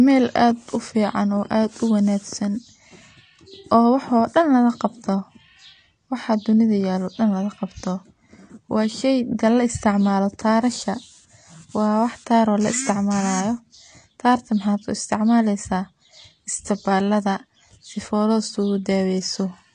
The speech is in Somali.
meel adh ufican, oo adh uwanagsan, oo waxoo dan waqagabto, waxa dunida yaloo dan laqagabto, wa sheyga laisticmaloo karashaa wa wax kar oo laisticmalo, karka maxa kuisticmaleysa, istibaladha, sifoloo iskuladaweysoo.